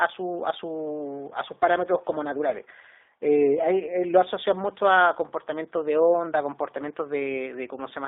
a su, a su, a sus parámetros como naturales. Eh, hay- eh, lo asocian mucho a comportamientos de onda, comportamientos de, de ¿cómo se llama